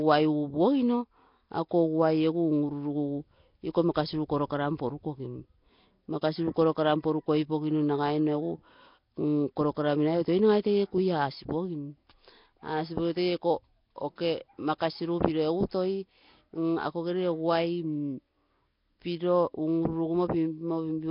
oguai upuogino, ako oguai egu un-ururugugu. Iko makasiru koro karami porukogi, nagai egu koro karamigirai ogo egu toi nagai teege kui asipogim, asipogigu iko makasiru piro egu toi, akogere oguai. Piro un-ururugumo piro, mm,